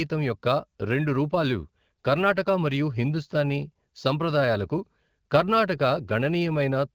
సంగీతంయొక్క రెండు రూపాలు కర్ణాటక మరియు హిందుస్తానీ సంప్రదాయాలకు కర్ణాటక గణనీయమైన